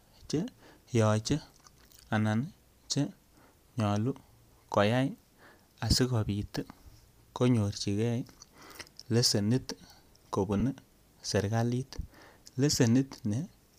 che yoche anan che nyoluu koyay asikopit konyorjigee lesenit kobun serkalit lesenit ne